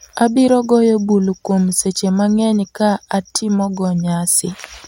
Abiro goyo bul kuom sache mang'eny ka atimogo nyasi."